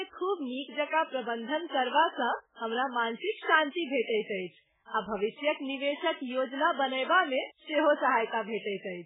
खूब नीक जकाँ प्रबन्धन करबासँ हमरा मानसिक शान्ति भेटैत अछि आ भविष्यक निवेशक योजना बनयबामे सेहो सहायता भेटैत अछि।